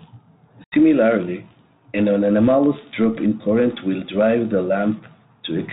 Similarly, an anomalous drop in current will drive the lamp to